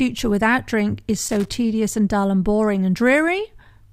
future without drink is so tedious and dull and boring and dreary?